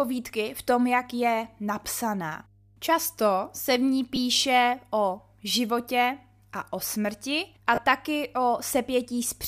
povídky, v tom, jak je napsaná. Často se v ní píše o životě a o smrti a taky o sepětí s